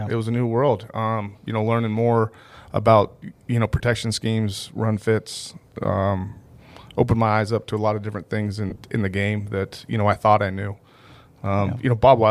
it was a new world. Um, you know, learning more about you know protection schemes, run fits, um, opened my eyes up to a lot of different things in in the game that you know I thought I knew. Um, yeah. You know, Bob